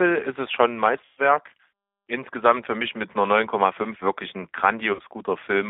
will, ist es schon ein Meisterwerk. Insgesamt für mich mit einer 9,5 wirklich ein grandios guter Film